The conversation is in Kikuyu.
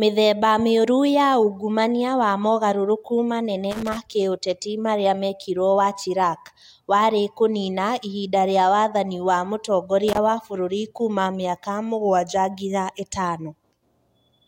Mĩthemba Mĩũru ya ungumania na mogarũrũku manene ma gĩũteti marĩa mekirũo wa Chirac warĩ kũniina ihinda rĩa wathani wa mũtongoria wa bũrũri kuuma mĩaka mũgwanja nginya ĩtano.